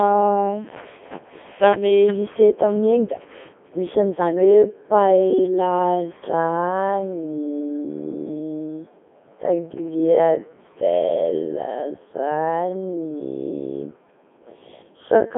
tame lycée tamignegny da nisy an'i zany hoe paëlla zany, tagliatelles zany,